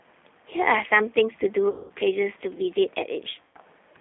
here are some things to do places to visit at each stop